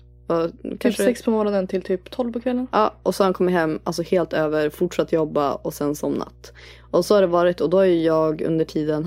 var, typ kanske sex på morgonen till typ tolv på kvällen. Ja, och så har han kommit hem, alltså helt över, fortsatt jobba och sen somnat. Och så har det varit, och då har ju jag under tiden